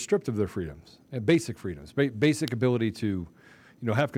stripped of their freedoms, eh, basic freedoms, basic ability to you know, have